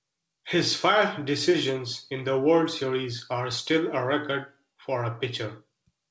His five decisions in the World Series are still a record for a pitcher.